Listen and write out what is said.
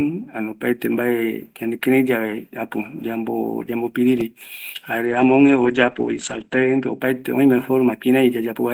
ani opaete mbae ñanekɨrei yave yambo piriri,